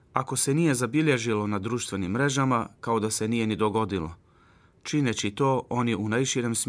ako se nije zabilježilo na društvenim mrežama, kao da se nije ni dogodilo. Čineći to, oni u najširem